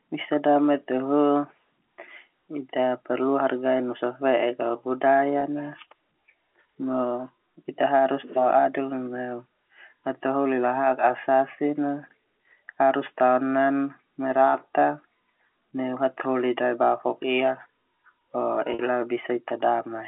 bisa damai tehunita perlu hargai nusa fe'ek a budaya no ita harus tao adil neuhataholi hak asasi no merata neu hataholi daebafok ia.